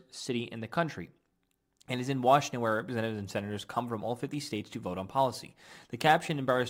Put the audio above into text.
city in the country and is in Washington where representatives and senators come from all 50 states to vote on policy. The caption in Burra's